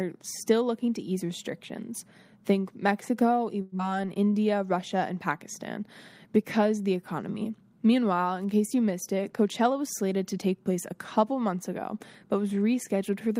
are still looking to ease restrictions. Think Mexico, Iran, India, Russia, and Pakistan, because the economy. Meanwhile, in case you missed it, Coachella was slated to take place a couple months ago, but was rescheduled for the